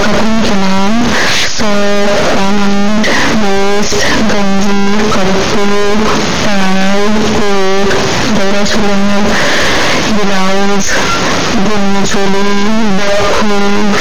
कपडन्के नाम shirt, pant, vest, गन्जी, कट्टु, टाई, कोट, दौरा सुरवाल, बिलौज, गुन्योचोली, बख्खु,